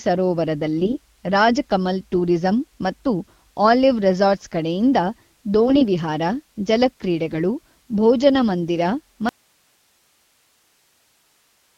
ಸರೋವರದಲ್ಲಿ ರಾಜಕಮಲ್ ಟೂರಿಸಂ ಮತ್ತು olive resorts ಕಡೆಯಿಂದ ದೋಣಿವಿಹಾರ, ಜಲಕ್ರೀಡೆಗಳು, ಭೋಜನಮಂದಿರ